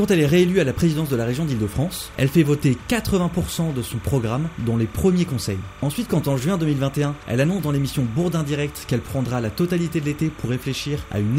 Quand elle est réélue à la présidence de la région d'Île-de-France, elle fait voter 80% de son programme dans les premiers conseils. Ensuite, quand en juin 2021, elle annonce dans l'émission Bourdin Direct qu'elle prendra la totalité de l'été pour réfléchir à une